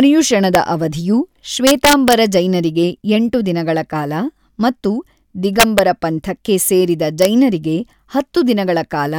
ಪರ್ಯುಷಣದ ಅವಧಿಯು ಶ್ವೇತಾಂಬರ ಜೈನರಿಗೆ ಎಂಟು ದಿನಗಳ ಕಾಲ ಮತ್ತು ದಿಗಂಬರ ಪಂಥಕ್ಕೆ ಸೇರಿದ ಜೈನರಿಗೆ ಹತ್ತು ದಿನಗಳ ಕಾಲ